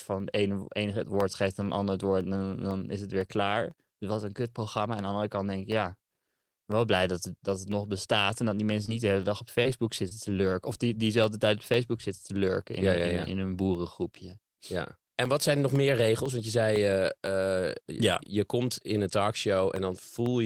van een enige het woord geeft en een ander het woord en dan, dan is het weer klaar wat een kutprogramma. En aan de andere kant denk ik, ja, wel blij dat het, dat het nog bestaat. En dat die mensen niet de hele dag op Facebook zitten te lurken. Of die diezelfde tijd op Facebook zitten te lurken in, in, een boerengroepje. Ja. En wat zijn nog meer regels? Want je zei, uh, ja. je komt in een talkshow en dan voel